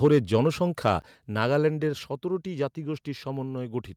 শহরের জনসংখ্যা, নাগাল্যান্ডের সতেরোটি জাতিগোষ্ঠীর সমন্বয়ে গঠিত।